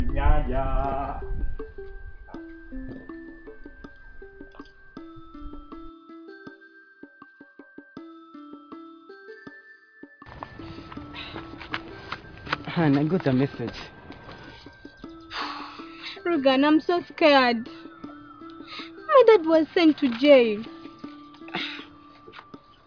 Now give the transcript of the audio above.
nyanja Han, I got a message. Rugan, I'm so scared. My dad was sent to jail.